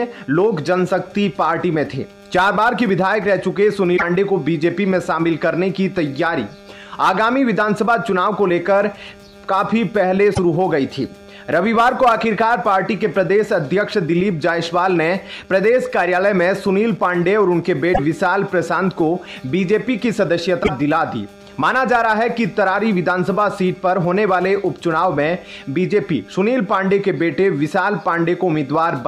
लोक जनशक्ति पार्टी में थे चार बार के विधायक रह चुके सुनील पांडे को बीजेपी में शामिल करने की तैयारी आगामी विधानसभा चुनाव को लेकर काफी पहले शुरू हो गई थी रविवार को आखिरकार पार्टी के प्रदेश अध्यक्ष दिलीप जायसवाल ने प्रदेश कार्यालय में सुनील पांडे और उनके विशाल प्रशांत को बीजेपी की सदस्यता दिला दी माना जा रहा है कि तरारी विधानसभा सीट पर होने वाले उपचुनाव में बीजेपी सुनील पांडे के बेटे विशाल पांडे को उम्मीदवार